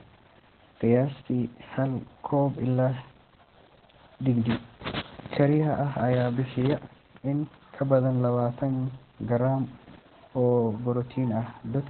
Qiyaastii hal koob oo hilib digaag la kariyey ah ayaa bixiya in ka badan labaatan garaam oo borotiin ah. Dadka